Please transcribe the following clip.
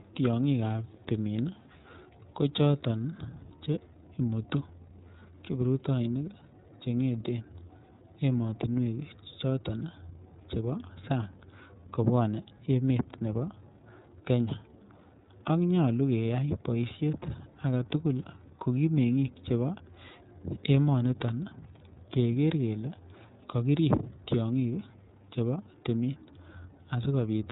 Tyongikab timin nii ko choton che imutu kiprutoinik chengeten emotunwek choton chebo Sany kobwone emet nebo Kenya ak nyolu keyai boishet agetukul nlko komengik chebo emoniton nii Keker kele kokirib tyongik chebo timin asikopit